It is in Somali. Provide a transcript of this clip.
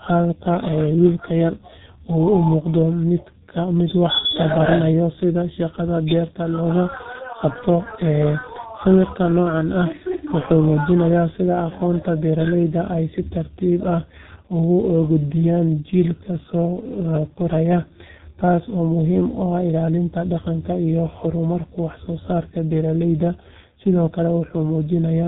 halka wiilka yarna uu u muuqdo mid wax ka baranaya sida shaqada beerta loo qabto sawirka noocan ah wuxuu muujinayaa sida aqoonta beeralayda ay si tartiib tartiib ah ugu gudbiyaan jiilka soo koraya taasoo muhiim u ah ilaalinta dhaqanka iyo horumarinta wax soo saarka beeralayda sidoo kale waxa uu muujinayaa